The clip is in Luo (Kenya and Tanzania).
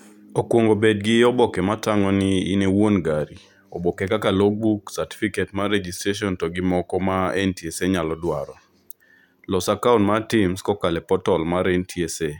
Okuongo bedgi oboke matang'oni inie wuon [csgari. Oboke kaka logbook certificate mar registration togi moko ma ntsa nyalo dwaro los account mar teams kokalo e portal mar ntsa.